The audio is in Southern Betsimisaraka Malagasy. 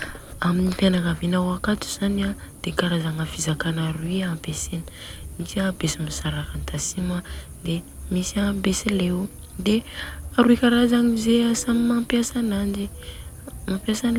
Amin'ny fianakavinako akato zany a de karazagna fizakana roy ampesana, misy betsimisaraka antatsimo a de misy a betsileo, de roy karazagny ze samy mampiasa ananjy, mampiasa